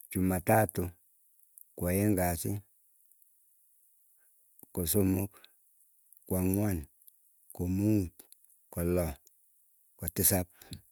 Chumatatu, kwaeng kasi, kosomok, kwang'wan, komuut, koloo, kotisap.